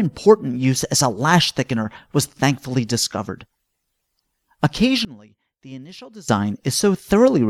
important use as a lash thickener was thankfully discovered. Occasionally, the initial design is so thoroughly